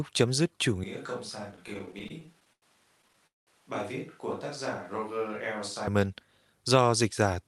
chấm dứt chủ nghĩa cộng sản kiểu Mỹ. Bài viết của tác giả Roger L. Simon do dịch giả